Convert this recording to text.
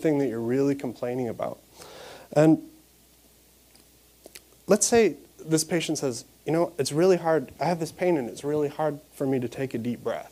thing that you're really complaining about. And let's say this patient says, you know, it's really hard, I have this pain and it's really hard for me to take a deep breath.